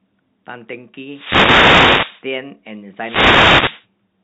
Tan Teng Kee Lee Ek Tieng and Zainal Abidin